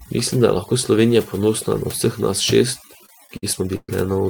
Mislim, da je lahko Slovenija ponosna na vseh nas šest, ki smo bile na